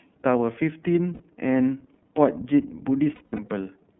Tower fifteen and Puat Jit Buddhist Temple